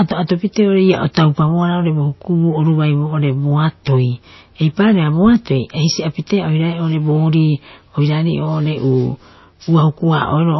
ato'ato pitee oo'ore ia o taupabohara oru bai boo'ore boatoi. Eipaareha boatoi, a hisi'apiteea oiraae boorii oiraarei oo'ore uu ua hukuhaa'oeroo